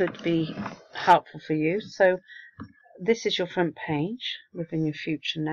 could be helpful for you. So, this is your front page within your FutureNet.